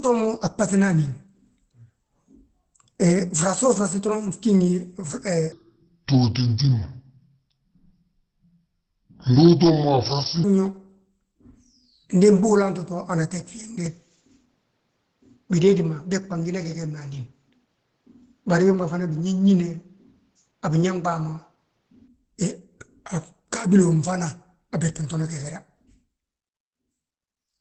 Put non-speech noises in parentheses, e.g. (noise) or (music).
utoo mo a ɓaŧina anín, he fraso frasa doroŋ fgí ngi, hee ftooti fi ma. Ndu utoo mo a frasin yo, ndi mbii ulaanti to hana ateeg fyeeŋde, bidéedi ma bégbà ngina geged mo anín. Bari wee ma fana binñinñine, a biñaŋm bàa ma, (hesitation) bgaabilo mfana a beebi bintoona gegeda.